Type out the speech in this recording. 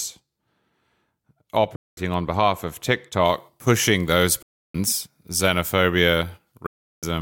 operating on behalf of TikTok, pushing those buttons xenophobia, racism,